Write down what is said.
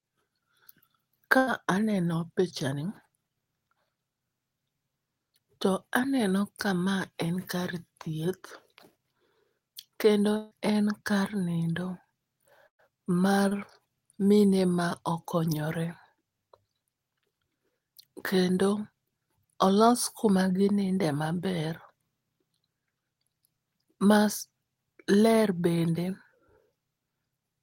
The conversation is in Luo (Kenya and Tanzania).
Ka aneno pichani to aneno ka ma en kar thieth kendo en kar nindo mar mine ma okonyore. Kendo olos kuma gininde maber ma ler bende